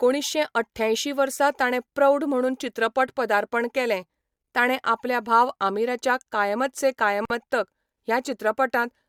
एकुणीश्शें अठ्यांयशीं वर्सा ताणें प्रौढ म्हणून चित्रपट पदार्पण केलें, ताणें आपल्या भाव आमिराच्या कायमत से कायमत तक ह्या चित्रपटांत